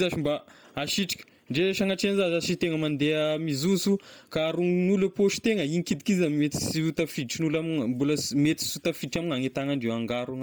zashy mba hasitrika ndre sagnatrian'izagny zashy e tegna mandeha mizoso ka haromin'olo pôsy tegna, igny kidikidy zagny mety sy ho tafiditry gn'olo amignao mbola mety sy tafiditra ame agny tagnandreo hangarona